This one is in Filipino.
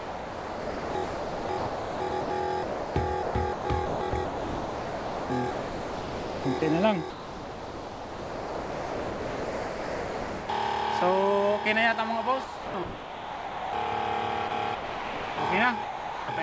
Hmm. na lang. So, okay na yata mga boss. Ayun o. Oh. Okay na. Patayin